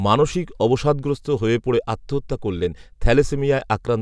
মানসিক অবসাদগ্রস্ত হয়ে পড়ে আত্মহত্যা করলেন থ্যালাসেমিয়ায় আক্রান্ত